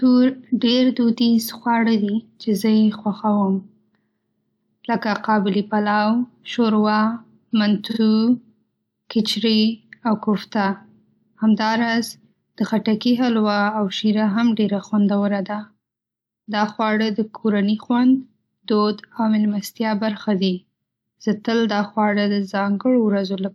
ډېر دودیز خواړه دي چې زه یې خوښوم. لکه قابلي پلو، شوروا، منتو، کچري، او کوفته. همداراز، د خټکي حلوا او شیره هم ډېره خوندوره ده. دا خواړه د کورني خوند، دود، او میلمستیا برخه ده. زه تل دا خواړه د ځانګړو ورځو